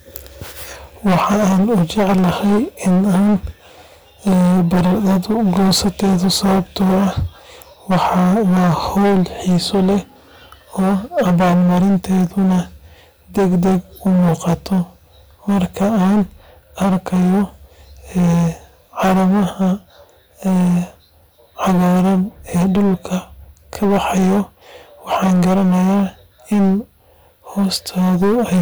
Waxaan aad u jecelahay in aan barandhada goosto sababtoo ah waa hawl xiiso leh oo abaalmarinteedu degdeg u muuqato. Marka aan arkayo caleemaha cagaaran ee dhulka ka baxaya, waxaan garanayaa in hoostooda ay